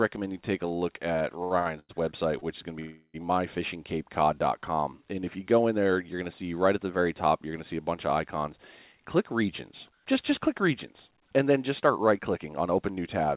recommend you take a look at Ryan's website, which is going to be myfishingcapecod.com. And if you go in there, you're going to see right at the very top, you're going to see a bunch of icons. Click regions. Just just click regions and then just start right clicking on open new tabs